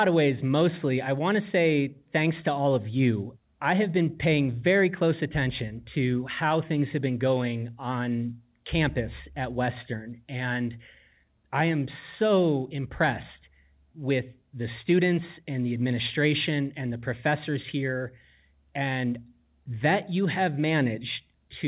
of ways, mostly, I want to say thanks to all of you. I have been paying very close attention to how things have been going on campus at Western, and I am so impressed with the students and the administration and the professors here. And that you have managed